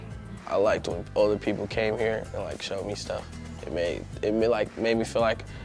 I liked when older people came here and like showed me stuff. It made it made, like made me feel like